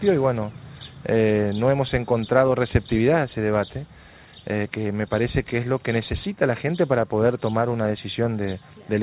y bueno, eh, no hemos encontrado receptividad a ese debate. que me parece que es lo que necesita la gente para poder tomar una decisión de